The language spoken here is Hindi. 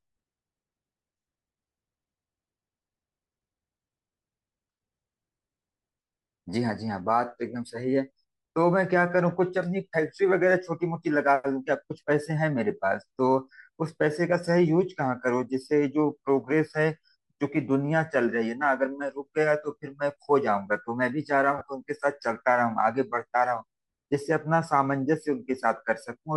जी हाँ जी हाँ बात तो एकदम सही है तो मैं क्या करूँ कुछ अपनी फैक्ट्री वगैरह छोटी मोटी लगा लूँ क्या कुछ पैसे हैं मेरे पास तो उस पैसे का सही यूज कहाँ करूँ जिससे जो प्रोग्रेस है जो कि दुनिया चल रही है ना अगर मैं रुक गया तो फिर मैं खो जाऊंगा तो मैं भी चाह रहा हूँ कि उनके साथ चलता रहूँ आगे बढ़ता रहूँ जिससे अपना सामंजस्य उनके साथ कर सकूँ